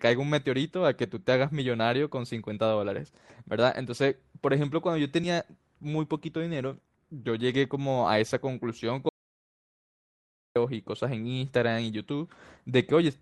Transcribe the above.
caiga un meteorito a que tú te hagas millonario con 50 dólares, ¿verdad? Entonces, por ejemplo, cuando yo tenía muy poquito dinero, yo llegué como a esa conclusión y cosas en Instagram y YouTube, de que, oye,